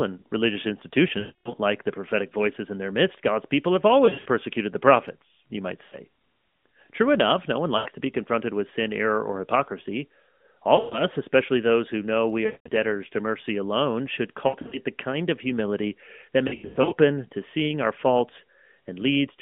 and religious institutions like the prophetic voices in their midst. God's people have always persecuted the prophets, you might say. True enough, no one likes to be confronted with sin, error, or hypocrisy. All of us, especially those who know we debtors to mercy alone, should cultivate the kind of humility that makes us open to seeing our faults and leads to